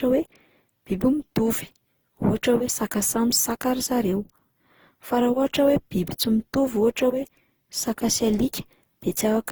hoe biby mitovy, ohatra hoe saka samy saka ry zareo, fa raha ohatra hoe biby tsy mitovy ohatra hoe saka sy alika, de tsy afaka